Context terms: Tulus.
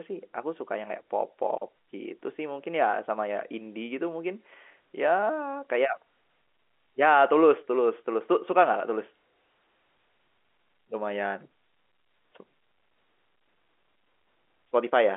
sih aku suka yang kayak pop-pop gitu sih mungkin ya sama ya indie gitu mungkin. Ya kayak ya Tulus, Tulus, Tulus. Tuh suka nggak Tulus? Lumayan. Spotify ya.